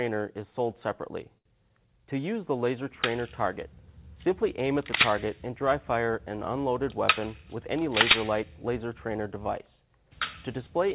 Trainer is sold separately. To use the Laser Trainer target, simply aim at the target and dry fire an unloaded weapon with any LaserLyte Laser Trainer device. To display